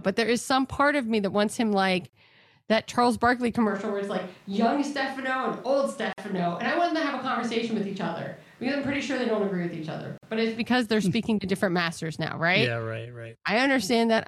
but there is some part of me that wants him like that Charles Barkley commercial where it's like young Stefano and old Stefano. And I want them to have a conversation with each other because I'm pretty sure they don't agree with each other, but it's because they're hmm. speaking to different masters now, right? Yeah, right, right. I understand that.